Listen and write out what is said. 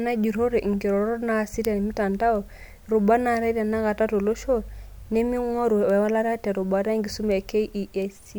ena jurrore inkirorot naasi te mtandao, irubat naatae tenakata tolosho, neming'oru ewalata terubata enkisuma e KEC.